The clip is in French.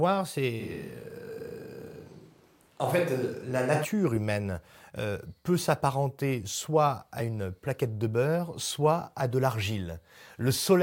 voir, c'est en fait, euh, la nature humaine euh, peut s'apparenter soit à une plaquette de beurre, soit à de l'argile. Le soleil